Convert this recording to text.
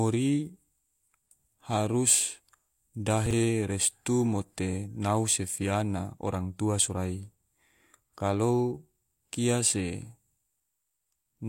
ngori harus dahe restu mote nau se faya na orang tua sorai, kalu kia se